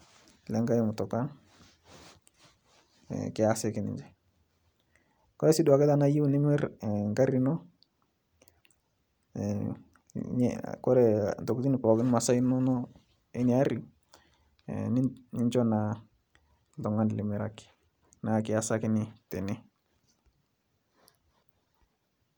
tenkae mutukaa kiasiki ninche, Kore si duake tanaa iyeu nimir nkari ino kore ntokitin pooki masaa inono enia arii nichoo naa ltungani limiraki naaku kiasakini tene.